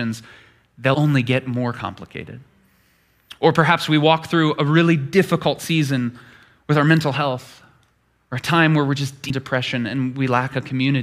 they'll only get more complicated. Or perhaps we walk through a really difficult season with our mental health, or a time where we're just depression and we lack a community